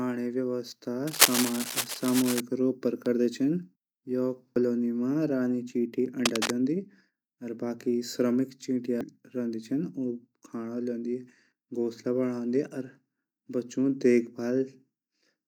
व्यवस्था सामुहिक रूप से करदा छन। यू कौलोनियों मा रानी अंडा दिंदा छन। चींटी अंडा दींदी। बाकी श्रमिक चिंटिंया ऊ खाणू लगदन घोसला बणादन बच्चों देखभाल